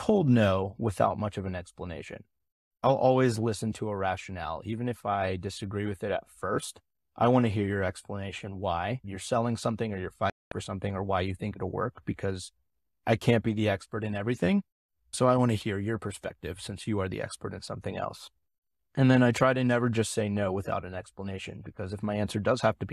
told no without much of an explanation. I'll always listen to a rationale. Even if I disagree with it at first, I want to hear your explanation why you're selling something or you're fighting for something or why you think it'll work because I can't be the expert in everything. So I want to hear your perspective since you are the expert in something else. And then I try to never just say no without an explanation, because if my answer does have to be